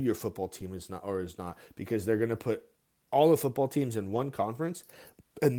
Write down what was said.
your football team is not or is not, because they're going to put all the football teams in one conference, and